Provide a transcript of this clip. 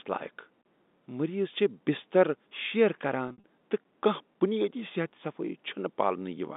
لایق ۔ مریض چھ بستر شییر کران تہٕ کانٛہہ بنیٲدی صحت صفٲیی چھنہٕ پالنہٕ یوان۔